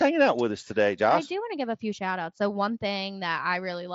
hanging out with us today, Josh? I do want to give a few shout outs. So, one thing that I really love